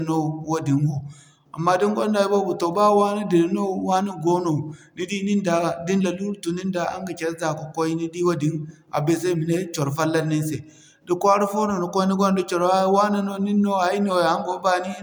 no wadin amma din gonda i boobo toh ba wane dira no wane goono ni di da ni larura tun nin da aran ga care za ka'koy bisa i ma ne coro fallan no ni se. Da kwaara fo no ni koy ni gonda coro a'a wane no, nin no, ay no yaa aran go bani